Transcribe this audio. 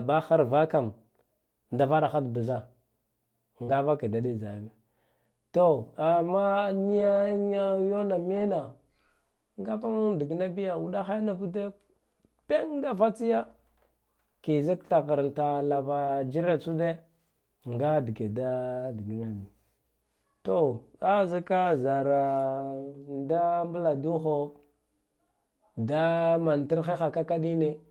baha arva kam davara ha bza ngaba vake duthaha bi to amma niya yayamena ngaba dagna biyo uɗa he nivude tunda fatsiya ke za thaghar ka lava juna tsude nga dige da dag yan bi to a zaka zara da mblduho da mantar heha kaka dine